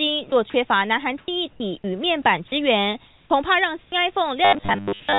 心，若缺乏南韩记忆体与面板支援，恐怕让新 iPhone 量产不顺，拖